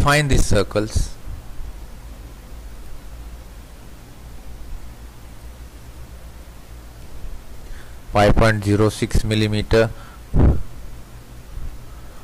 define these circles 5.06 millimeter 2